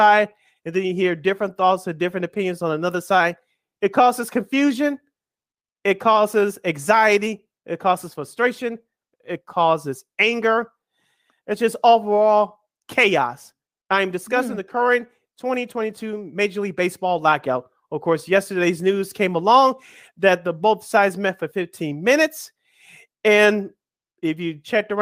side, and then you hear different thoughts and different opinions on another side. It causes confusion, it causes anxiety, it causes frustration, it causes anger. It's just overall chaos. I am discussing mm. the current 2022 Major League Baseball lockout. Of course, yesterday's news came along that the both sides met for 15 minutes. And if you checked